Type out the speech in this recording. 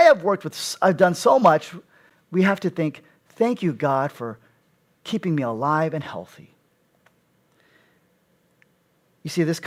have worked with, I've done so much. We have to think, thank you, God, for keeping me alive and healthy. You see, this